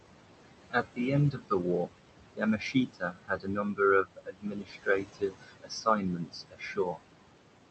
At the end of the war, Yamashita had a number of administrative assignments ashore.